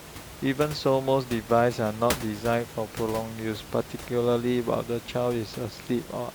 even so most devices are not designed for prolonged use particularly while the child is asleep or